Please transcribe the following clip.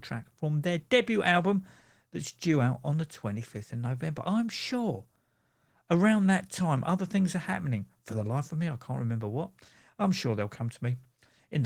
track from their debut album that's due out on the 25th of November. I'm sure around that time, other things are happening. For the life of me, I can't remember what. I'm sure they'll come to me in the